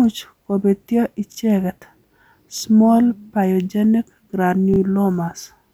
kobetyo icheket Small pyogenic granulomas